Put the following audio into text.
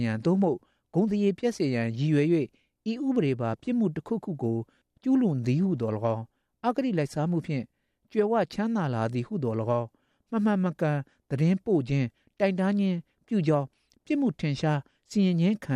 ရန်သို့မဟုတ်ဂုံတရေပြက်စေရန်ရည်ရွယ်၍ဤဥပဒေပါပြစ်မှုတစ်ခုခုကိုကျူးလွန်သည်ဟုတော်၎င်းအဂတိလိုက်စားမှုဖြင့်ကြွယ်ဝချမ်းသာလာသည်ဟုတော်၎င်းမမှန်မကန်သတင်းပို့ခြင်းတိုင်တန်းခြင်းပြုကြောင်းပြစ်မှုထင်ရှားစီရင်ခြင်းခံ